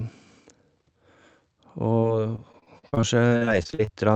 Og kanskje reise lite